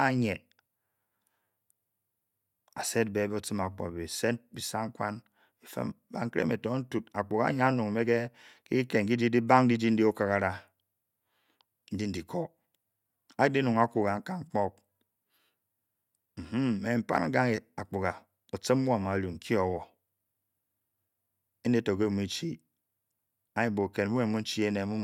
netur nka muchi anyo bor kel mbu me nuchi me